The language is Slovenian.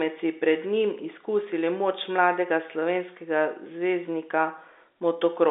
tekmeci pred njim izkusili moč mladega slovenskega zvezdnika motokrosa.